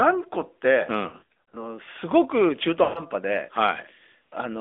頑固って、うん、あのすごく中途端で、はい、あ